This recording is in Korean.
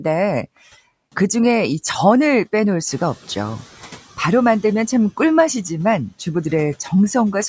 텐데 그 중에 이 전을 빼놓을 수가 없죠. 바로 만들면 참 꿀맛이지만 주부들의 정성과